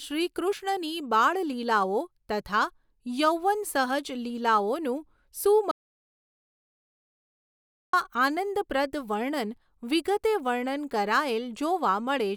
શ્રી કૃષ્ણની બાળલીલાઓ તથા યૌવન સહજ લીલાઓનું સુમધુર આનંદ પ્રદ વર્ણન વિગતે વર્ણન કરાયેલ જોવા મળે